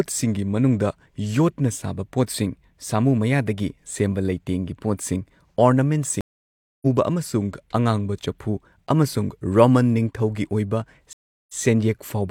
ꯄꯣꯠꯁꯤꯡꯒꯤ ꯃꯅꯨꯡꯗ ꯌꯣꯠꯅ ꯁꯥꯕ ꯄꯣꯠꯁꯤꯡ, ꯁꯥꯃꯨ ꯃꯌꯥꯗꯒꯤ ꯁꯦꯝꯕ ꯂꯩꯇꯦꯡꯒꯤ ꯄꯣꯠꯁꯤꯡ, ꯑꯣꯔꯅꯥꯃꯦꯟꯠꯁꯤꯡ, ꯑꯃꯨꯕ ꯑꯃꯁꯨꯡ ꯑꯉꯥꯡꯕ ꯆꯐꯨ ꯑꯃꯁꯨꯡ ꯔꯣꯃꯥꯟ ꯅꯤꯡꯊꯧꯒꯤ ꯑꯣꯏꯕ ꯁꯦꯟꯌꯦꯛ ꯐꯥꯎꯕ